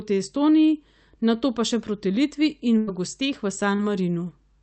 proti Estoniji, nato pa še proti Litvi in v gosteh v San Marinu.